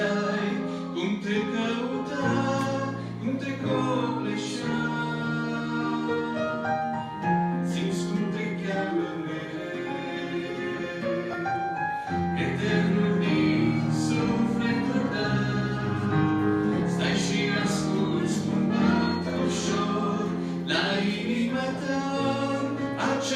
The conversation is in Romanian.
cum te căuta, cum te copleșa. Simți cum te cheamă mereu.